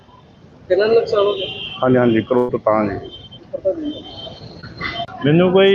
ਕਿੰਨਾ ਨੁਕਸਾਨ ਹੋ ਗਿਆ ਹਾਂਜੀ ਹਾਂਜੀ ਕਰੋੜ ਤੋਂ ਤਾਂ ਜੀ ਮੈਨੂੰ ਕੋਈ